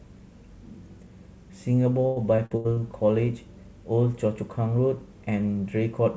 Singapore Bible College Old Choa Chu Kang Road and Draycott